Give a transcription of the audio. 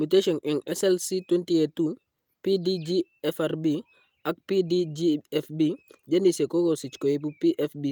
Mutations eng SLC20A2,PDGFRB, ak PDGFB genesiek kokokesich koibu PFBC